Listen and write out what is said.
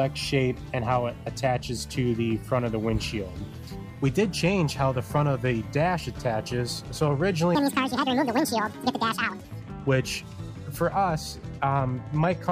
shape and how it attaches to the front of the windshield. We did change how the front of the dash attaches. So originally on these cars, you had to remove the windshield to get the dash out, which for us um, might